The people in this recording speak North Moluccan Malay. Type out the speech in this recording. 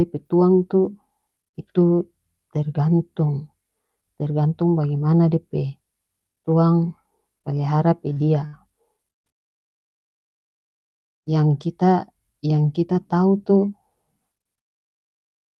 dia pe tuang tu itu tergantung tergantung bagimana dia pe tuang palihara pe dia yang kita-yang kita tahu tu